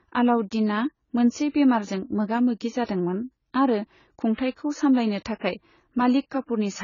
आलाउद्दीनआ मोनसे बेमारजों मोगा मोगि जादोंंमोन, आरो खुंथायखौ सामलायनो थाखाय मालिक काफूरनि